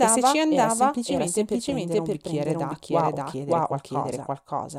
e se ci andava era semplicemente per prendere un bicchiere d'acqua o chiedere qualcosa.